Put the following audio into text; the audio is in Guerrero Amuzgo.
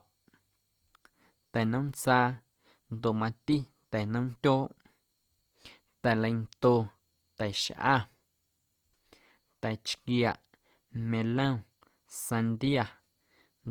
ta̱nomntsaa ndoꞌ mati ta̱nomntyooꞌ, ta̱leinto, ta̱xꞌa, ta̱chquiaꞌ, melom, sandia,